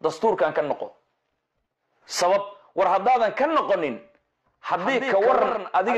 dastuurkan ka noqo sabab war haddaadan ka noqonin haddii ka waran adiga